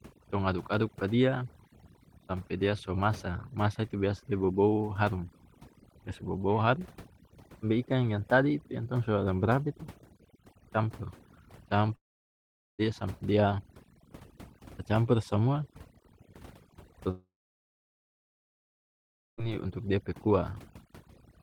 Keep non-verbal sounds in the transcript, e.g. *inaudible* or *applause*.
*noise* tong aduk aduk pa dia *noise* sampe dia *noise* so masa *noise* masa *noise* itu biasa *noise* dia bobou harum *noise* *unintelligible* bobu harum ambe ikang yang tadi tong so rabe rabe tu *noise* campur *noise* campur dia sampe *noise* dia *noise* tacampur samua *noise* tong ini untuk dia pe kuah